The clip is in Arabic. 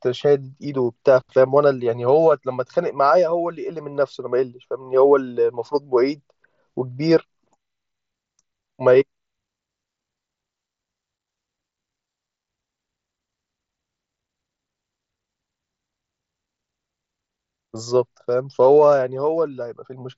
شادد ايده وبتاع فاهم وانا اللي يعني هو لما اتخانق معايا هو اللي يقل من نفسه انا ما يقلش فاهمني هو اللي المفروض بعيد وكبير وما يقل بالظبط فاهم فهو يعني هو اللي هيبقى في المشكله